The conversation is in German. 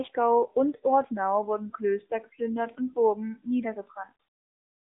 Kraichgau und Ortenau wurden Klöster geplündert und Burgen niedergebrannt.